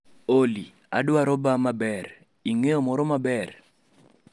Olly, adwaro baa maber ing'eyo moro maber